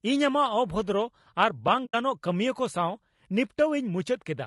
ᱤᱧ ᱟᱢᱟᱜ ᱚᱵᱷᱚᱫᱨᱚ ᱟᱨ ᱵᱟᱝ ᱜᱟᱱᱚᱜ ᱠᱟᱹᱢᱤᱭᱟᱹ ᱠᱚ ᱥᱟᱶ ᱱᱤᱯᱴᱟᱹᱣ ᱤᱧ ᱢᱩᱪᱟᱹᱫ ᱠᱮᱫᱟ ᱾